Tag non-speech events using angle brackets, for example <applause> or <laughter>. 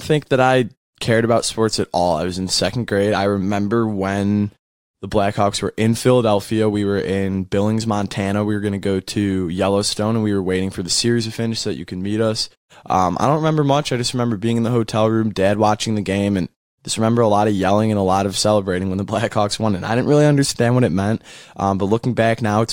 think that I cared about sports at all. I was in second grade. I remember when the Blackhawks were in Philadelphia. We were in Billings, Montana. We were going to go to Yellowstone, and we were waiting for the series to finish so that you could meet us. Um, I don't remember much. I just remember being in the hotel room, Dad watching the game, and just remember a lot of yelling and a lot of celebrating when the <laughs> Blackhawks won. And I didn't really understand what it meant. Um, but looking back now, it's